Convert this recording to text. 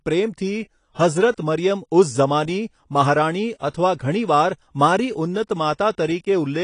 પ્રેમથી 'હઝરત મરિયમ ઉઝ ઝમાની', 'મહારાણી' અથવા ઘણીવાર 'મારી ઉન્નત માતા' તરીકે ઉલ્લેખ